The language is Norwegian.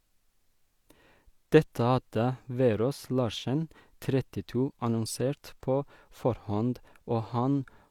Dette hadde Verås Larsen (32) annonsert på forhånd, og han